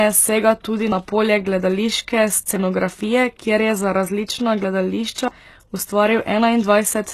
sega tudi na polje gledališke scenografije, kjer je za različna gledališča ustvaril enaindvajset